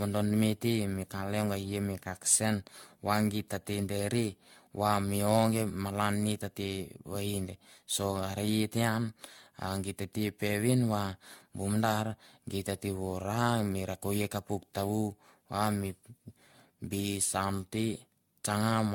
vodonme te mi ka leong ei mi ka kasen, va geit tete dere va mi ong malan ne tete vainde. So are i te an a geit tete peven va bu mandar geit ta te von ra koeko puk ta- u a mi bi suan te tsanga